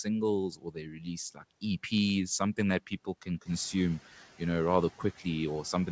singles or they release like EPs, something that people can consume, you know, rather quickly or something